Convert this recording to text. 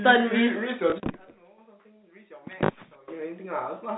risk your g_p I don't know something risk your maths risk your anything lah also not ask